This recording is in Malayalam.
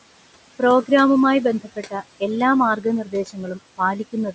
പ്രോഗ്രാമുമായി ബന്ധപ്പെട്ട എല്ലാ മാർഗ്ഗനിർദ്ദേശങ്ങളും പാലിക്കുന്നത്